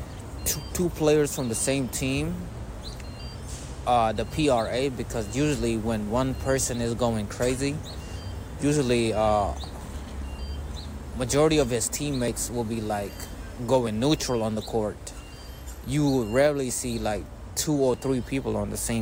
two, two players from the same team, uh, the PRA, because usually when one person is going crazy, usually uh, majority of his teammates will be like going neutral on the court. You rarely see like two or three people on the same